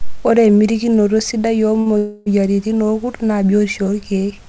Ore emitikinoto sidai oo moyiaritinoorkurt naa biotisho toorkiek.